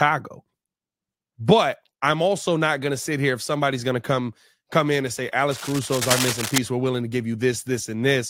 Chicago. But I'm also not going to sit here if somebody's going to come come in and say Alex Caruso's our missing piece. We're willing to give you this, this, and this,